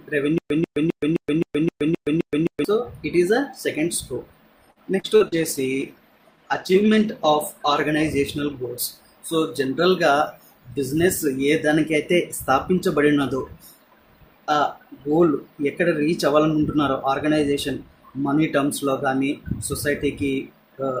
revenue so it is a second stroke next వచ్చేసి achievement of organizational goals so జనరల్గా business ఏ దానికైతే స్థాపించబడినదో ఆ గోల్ ఎక్కడ రీచ్ అవ్వాలనుకుంటున్నారో ఆర్గనైజేషన్ మనీ టర్మ్స్లో కానీ సొసైటీకి